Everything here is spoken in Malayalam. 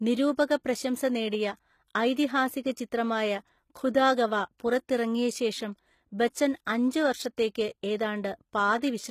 നിരൂപകപ്രശംസ നേടിയ ഐതിഹാസികചിത്രമായ ഖുദാ ഗവാ പുറത്തിറങ്ങിയശേഷം ബച്ചൻ അഞ്ച് വർഷത്തേക്ക് ഏതാണ്ട്